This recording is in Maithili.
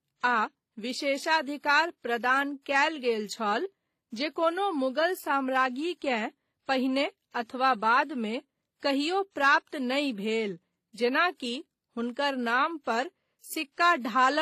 आ विशेषाधिकार प्रदान कयल गेल छल जे कोनो मुगल साम्राज्ञीकेँ पहिने अथवा बाद मे कहियो प्राप्त नहि भेल जेना कि हुनकर नाम पर सिक्का ढ़ालल